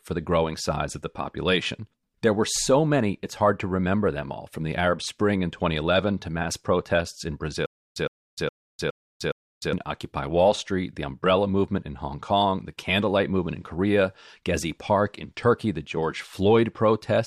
for the growing size of the population. There were so many, it's hard to remember them all, from the Arab Spring in 2011 to mass protests in Brazil Occupy Wall Street, the Umbrella Movement in Hong Kong, the Candlelight Movement in Korea, Gezi Park in Turkey, the George Floyd protests